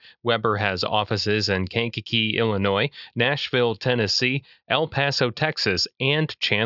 Weber has offices in Kankakee, Illinois, Nashville, Tennessee, El Paso, Texas, and